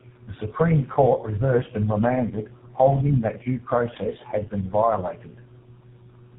The Supreme Court reversed and remanded, holding that due process had been violated.